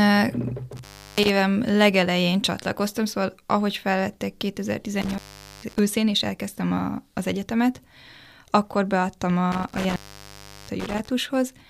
évem legelején csatlakoztam, szóval ahogy felvettek 2018 őszén, és elkezdtem a, az egyetemet, akkor beadtam a, jurátushoz.